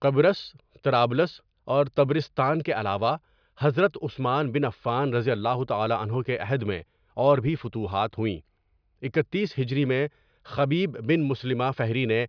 قبرص، طرابلس اور طبرستان کے علاوہ حضرت عثمان بن عفان رضی اللہ تعالیٰ عنہ کے عہد میں اور بھی فتوحات ہوئیں، اکتیس ھ میں خبیب بن مسلمہ فہری نے